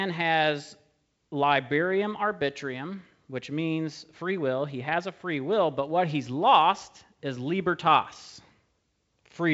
has liberum arbitrium, which means free will. He has a free will, but what he's lost is libertas, freedom.